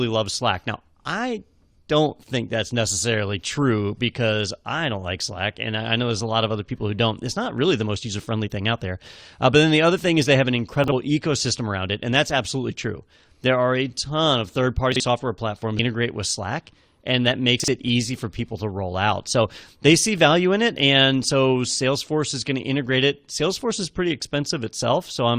love Slack. Now I don't think that's necessarily true because I don't like Slack, and I know there's a lot of other people who don't. It's not really the most user friendly thing out there. Uh, but then the other thing is they have an incredible ecosystem around it, and that's absolutely true. There are a ton of third party software platforms integrate with Slack. And that makes it easy for people to roll out. So they see value in it. And so Salesforce is going to integrate it. Salesforce is pretty expensive itself. So I'm